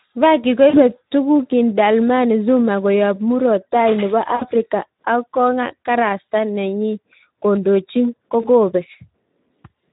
faki koipe tugukin Dlamini Zuma koyap murot tai nepo afrika akong kasarta neyin kondochi kokopek